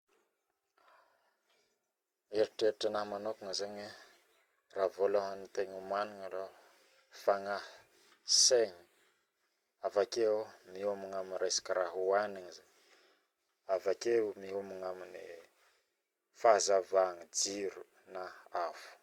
Eritreritra anahy manoky zaigny raha voalohany tokony miomagna fagnahy saigny avakeo miomagna aminy resaka raha hioanigny zaigny miomagna aminy fahazavagna jiro afo